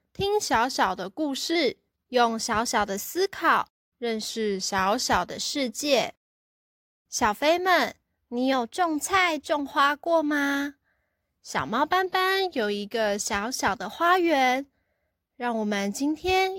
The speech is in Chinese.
听小小的故事，用小小的思考认识小小的世界。小飞们，你有种菜种花过吗？小猫斑斑有一个小小的花园，让我们今天